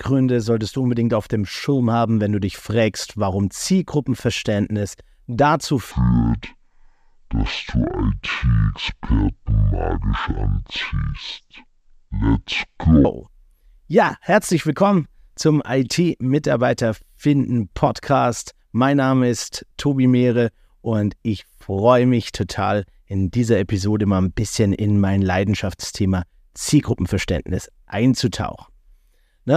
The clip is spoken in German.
Gründe solltest du unbedingt auf dem Schirm haben, wenn du dich fragst, warum Zielgruppenverständnis dazu führt, dass du IT-Experten magisch anziehst. Let's go! Ja, herzlich willkommen zum IT-Mitarbeiter finden Podcast. Mein Name ist Tobi Mehre und ich freue mich total, in dieser Episode mal ein bisschen in mein Leidenschaftsthema Zielgruppenverständnis einzutauchen. Ne?